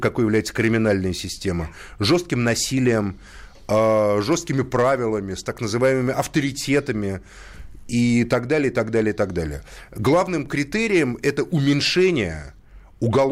какой является криминальная система, жестким насилием, а, жесткими правилами, с так называемыми авторитетами и так далее, и так далее, и так далее. Главным критерием это уменьшение